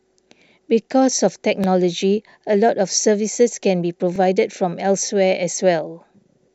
because of technology a lot of services can be provided from elsewhere as well